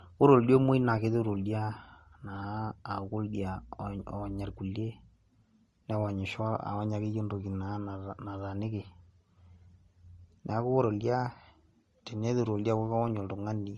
ore oldia omuoi naa niteru oldia aaku oldia onya irkulie newonyisho awony akeyie entoki naa nataaniki neeku ore oldia teneiteru oldia aony oltung'ani